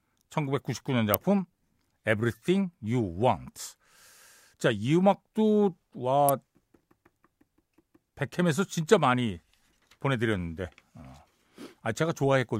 1999년 작품 Everything You Want 자, 이 음악도 와 백캠에서 진짜 많이 보내드렸는데 어. 아 제가 좋아했거든요